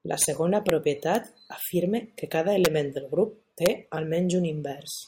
La segona propietat afirma que cada element del grup té almenys un invers.